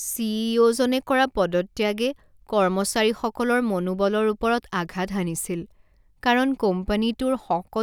C E O জনে কৰা পদত্যাগে কৰ্মচাৰীসকলৰ মনোবলৰ ওপৰত আঘাত হানিছিল কাৰণ কোম্পানীটোৰ সকলোৱে